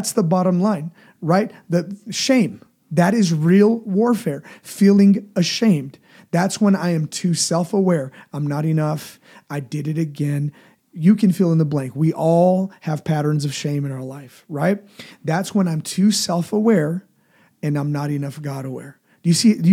the bottom line, right? The shame. That is real warfare. Feeling ashamed. That's when I am too self-aware. I'm not enough. I did it again you can fill in the blank. We all have patterns of shame in our life, right? That's when I'm too self aware and I'm not enough God aware. Do you see? Do